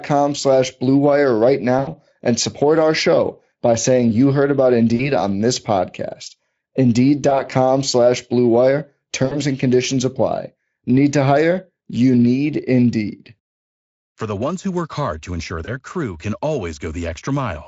slash bluewire right now and support our show by saying you heard about Indeed on this podcast. Indeed.com slash bluewire. Terms and conditions apply. Need to hire? You need Indeed. For the ones who work hard to ensure their crew can always go the extra mile